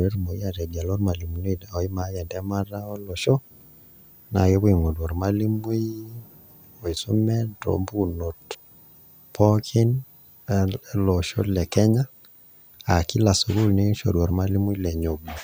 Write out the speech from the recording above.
pee etumoki aategelu irmalimuni oimark entemata olosho naa kepuo aing'oru ormalimui oisuma toompukunot pookin ele osho le Kenya aa kila sukuul nishoru ormalimui lenye obo.